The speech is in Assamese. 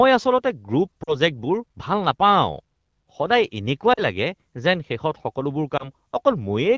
মই আচলতে গ্ৰুপ প্ৰজেক্টবোৰ ভাল নাপাওঁ; সদায় এনেকুৱাই লাগে যেন শেষত সকলোবোৰ অকল ময়েই